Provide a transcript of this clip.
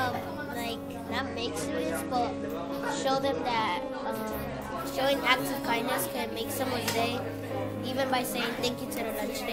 like, not make students, but show them that um, showing acts of kindness can make someone's day, even by saying thank you to the lunch